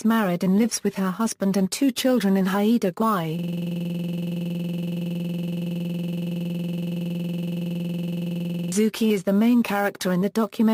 married and lives with her husband and two children in Haida Gwaii, Suzuki is the main character in the documentary